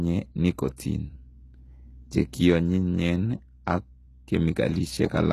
nicotine, chekionyinyen ak kemikalisiek